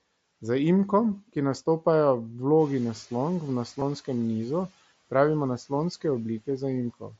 Zaimkom, ki nastopajo v vlogi naslonk v naslonskem nizu, pravimo naslonske oblike zaimkov.